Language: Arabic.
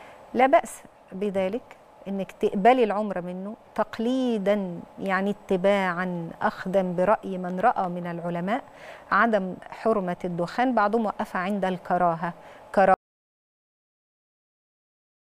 لا باس بذلك انك تقبلي العمره منه تقليدا يعني اتباعا اخذا براي من راى من العلماء عدم حرمه الدخان بعضهم وقف عند الكراهه كراهيه